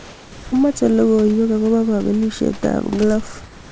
amoche logoiwek agopo kabelisiet ab gloove